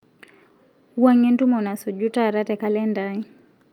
wuangie entumo nasuju taata te kalenda aai